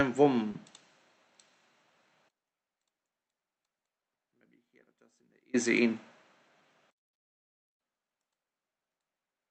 boom maybe here just in the easy in